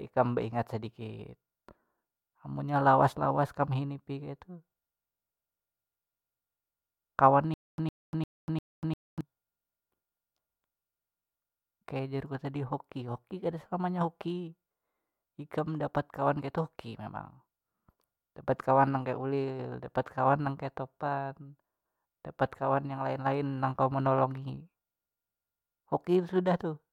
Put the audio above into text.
ikam baingat sadikit amunnya lawas lawas kam hinipi kayatu kawan ni kaya jarku tadi hoki hoki kada salamanya hoki ikam dapat kawan kayatu hoki memang, dapat kawan nang kaya ulil dapat kawan nag kaya tovan dapat kawan yang lain lain nang kawa menolongi hoki sudah tuh.